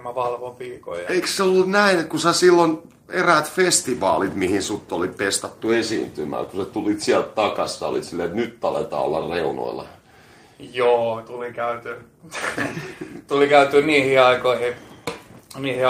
mä valvon viikoja. Eikö se ollut näin, että kun sä silloin eräät festivaalit, mihin sut oli pestattu esiintymään, kun sä tulit sieltä takasta, olit silleen, että nyt aletaan olla reunoilla. Joo, tuli käyty. tuli käyty niihin aikoihin, niihin